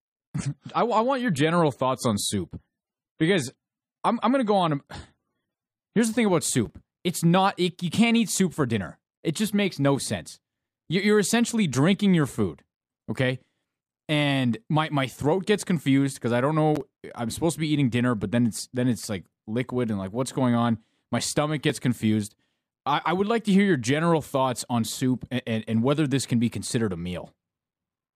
I, I want your general thoughts on soup because I'm, I'm going to go on. Here's the thing about soup it's not, it, you can't eat soup for dinner. It just makes no sense. You're essentially drinking your food, okay? And my, my throat gets confused because I don't know. I'm supposed to be eating dinner, but then it's then it's like liquid and like what's going on. My stomach gets confused. I, I would like to hear your general thoughts on soup and, and, and whether this can be considered a meal.